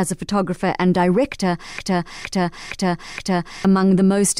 as a photographer and director among the most